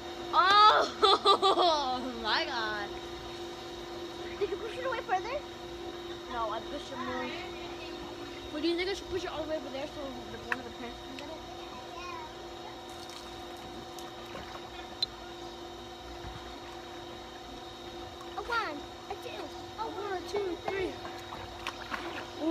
Oh my god. Did you push it away further? No, I pushed it more. Well, do you think I should push it all the way over there so one of the parents comes in?